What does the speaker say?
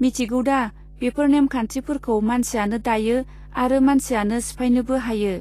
मिथिगौदा बेफोर नेमखान्थि फोरखौ मानसियानो दायो आरो मानसियानो सिफायनोबो हायो.